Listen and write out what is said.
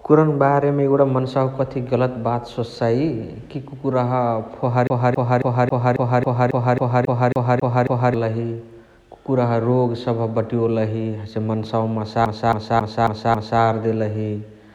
कुकुराक बारेमा एगुणा मन्सावा कथी गलत बात सोचसाइ कि कुकुराह फोहोरी हलही । कुकुराह रोग सबह बटियोलही हसे मन्साव मा सारदेलही ।